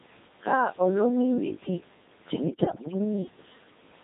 kaa olong' ewiki tikitam omiet